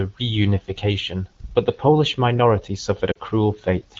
"reunification", but the Polish minority suffered cruel fate.